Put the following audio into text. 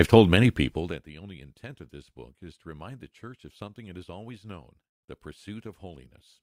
told many people that the only intent of this book is to remind the church of something it has always known the pursuit of holiness.